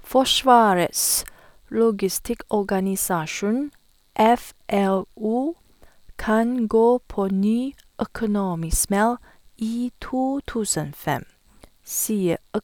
Forsvarets logistikkorganisasjon (FLO) kan gå på ny økonomismell i 2005, sier